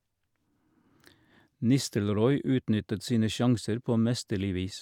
Nistelrooy utnyttet sine sjanser på mesterlig vis.